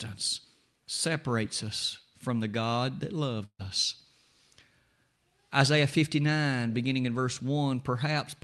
instance, separates us from the God that loves us. Isaiah 59, beginning in verse 1, perhaps